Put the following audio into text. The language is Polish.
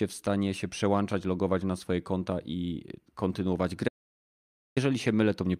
w stanie się przełączać, logować na swoje konta i kontynuować grę. jeżeli się mylę, to mnie